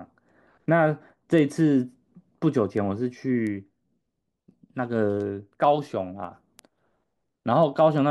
样。那这一次不久前我是去那个高雄啊，然后高雄那